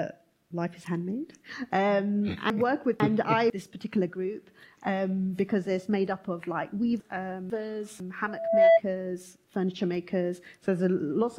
life is handmade. Um, and I work with this particular group um, because it's made up of like weavers, um, hammock makers, furniture makers. So there's a, lots